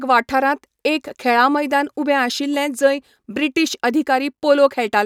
वाठारांत एक खेळां मैदान उबें आशिल्लें जंय ब्रिटीश अधिकारी पोलो खेळटाले.